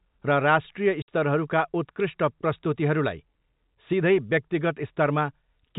र राष्ट्रिय स्तरहरूका उत्कृष्ट प्रस्तुतीहरूलाई, सिधै व्यक्तिगत स्तरमा